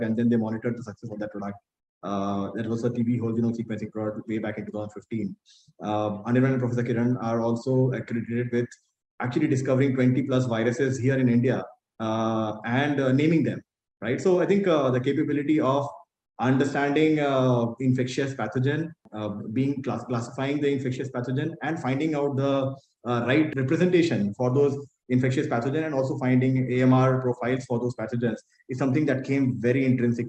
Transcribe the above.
and then they monitored the success of that product. Uh, that was a TB whole genome sequencing product way back in 2015. Uh, Anirvan and Professor Kiran are also accredited with actually discovering 20 plus viruses here in India uh, and naming them right? So I think uh, the capability of understanding uh, infectious pathogen, uh, being class- classifying the infectious pathogen, and finding out the uh, right representation for those infectious pathogen, and also finding AMR profiles for those pathogens is something that came very intrinsically